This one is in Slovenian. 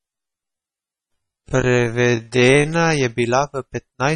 Prevedena je bila v petnajst